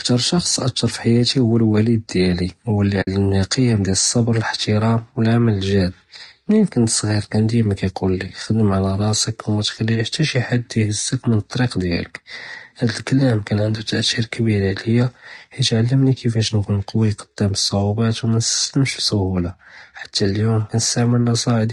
אכּתר שְׁח'ס אַתּר פְּחְיַאתִי הוא אלואלד דִיאַלי, הוא לִי עַלְמנִי קִיַם לִלצּבּר, אִחְתִראם וּלעַמַל גָ'אד. מן כּנת צְגִ'יר כָּן דִימָא כּיַקוּלִי חְדְם עלא ראסכּ וּמתְּכְּלִיש חְתּא שִׁי חְד יְהְזכּ מן טּרִיק דִיאַלכּ, האד לְכְּלָאם כָּן ענדו תּאתִּיר כְּבִּיר עליַא חִית עַלְמנִי כִּיפאש נכּוּן קּוִי קְּדָאם צְעוּבּאת וּמָאנִיתְּסְלֶמְש בּסּוּהוּלָה. חתּא לליוּם כּנְסתַעמֶל נצָאיְח